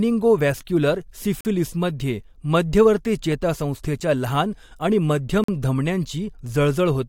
Meningovascular सिफिलीसमध्ये मध्यवर्ती चेतासंस्थेच्या लहान आणि मध्यम धमन्यांची जळजळ होते.